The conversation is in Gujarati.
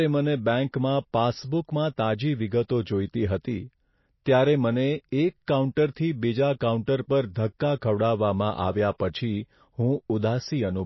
મને બેંકમાં પાસબુકમાં તાજી વિગતો જોઈતી હતી, ત્યારે મને એક કાઉન્ટરથી બીજા કાઉન્ટર પર ધક્કા ખવડાવવામાં આવ્યા પછી હું ઉદાસી